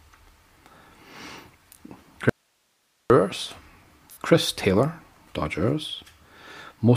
Brewers. Chris Taylor, Dodgers.